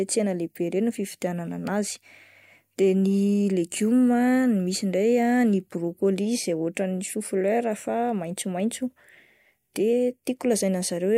tsena lehibe ireny no fividianana anazy, de ny legioma misy indray ny brôlôly izay ohatran'ny soflera fa maintsomaintso de tiako lazaina an'ny zareo hoe